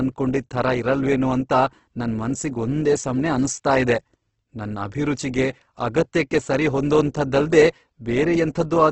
ನಾನನ್ಕೊಂಡಿದ್ ಥರ ಇರಲ್ವೇನೋ ಅಂತ ನನ್ ಮನ್ಸಿಗ್ ಒಂದೇ ಸಮ್ನೇ ಅನ್ಸ್ತಾ ಇದೆ. ನನ್ ಅಭಿರುಚಿಗೆ, ಅಗತ್ಯಕ್ಕೆ ಸರಿ ಹೊಂದೋಂಥದ್ದಲ್ದೇ ಬೇರೆ ಎಂಥದ್ದೋ